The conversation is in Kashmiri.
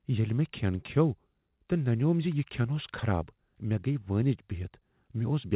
ییٚلہ مےٚ کھین کھیوٚو تہٕ ننیوم ز یہ کھین اوس خراب، مے گیہ وٲنج بہتھ۔ مےٚ اوس